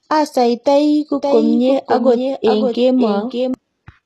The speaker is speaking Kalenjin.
asaitoi kumye akot eng kemou